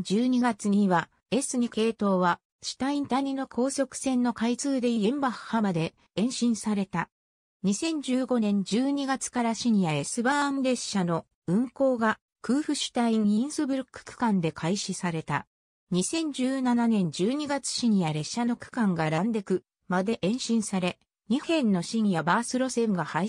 12月には S2 系統はシュタイン谷の高速線の開通でイエンバッハまで延伸された。2015年12月からシニア S バーン列車の運行がクーフシュタイン・インスブルック区間で開始された。2017年12月シニア列車の区間がランデクまで延伸され、2編の深夜バース路線が廃